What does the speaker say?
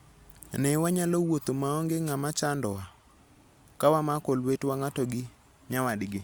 Ne wanyalo wuotho maonge ng'ama chandowa, ka wamako lwetwa ng'ato gi nyawadgi.